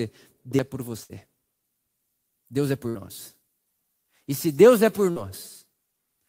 Deus é por você. Deus é por nós. E se Deus é por nós,